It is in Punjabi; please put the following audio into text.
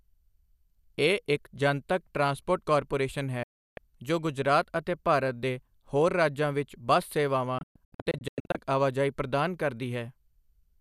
ਇਹ ਇੱਕ ਜਨਤਕ ਟਰਾਂਸਪੋਰਟ ਕਾਰਪੋਰੇਸ਼ਨ ਹੈ ਜੋ ਗੁਜਰਾਤ ਅਤੇ ਭਾਰਤ ਦੇ ਹੋਰ ਰਾਜਾਂ ਵਿੱਚ ਬੱਸ ਸੇਵਾਵਾਂ ਅਤੇ ਜਨਤਕ ਆਵਾਜਾਈ ਪ੍ਰਦਾਨ ਕਰਦੀ ਹੈ।